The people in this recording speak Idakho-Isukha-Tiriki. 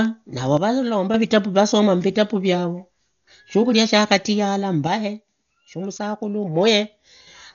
navo valomba, shukhuria shamusarikhu muhe